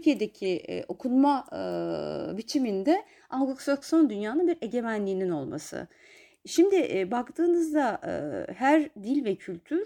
Türkiye'deki okunma biçiminde Anglo-Sakson dünyanın bir egemenliğinin olması. Şimdi baktığınızda her dil ve kültür